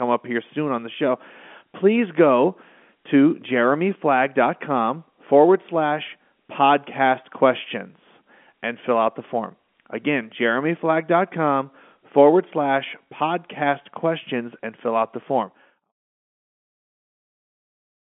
come up here soon on the show, please go to jeremyflagg.com forward slash podcast questions and fill out the form. Again, jeremyflagg.com forward slash podcast questions and fill out the form. I'll include that link in the show